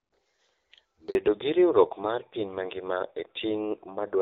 Bedo gi riwruok mar piny mangima en ting '